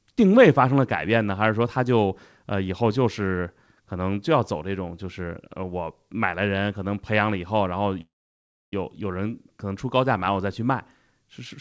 定位发生了改变呢，还是说他就呃以后就是？可能就要走这种，就是呃，我买了人，可能培养了以后，然后有有人可能出高价买我再去卖，是是